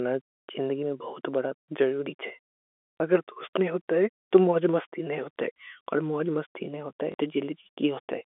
होना चेनिगी में बहुत। बड़ा जरूरी चाहे अगर दोस्त नहीं होते तो मोजमस्ताइ नहीं होते। और मोजमस्ता नहीं ओता त तो जीगारभी की होते हैं